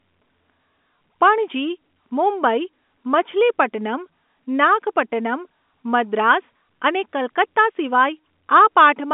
પણજી, મુંબઈ, મછલીપટ્ટનમ, નાગપટ્ટનમ, મદ્રાસ અને કલકત્તા સિવાય આ પાઠમાં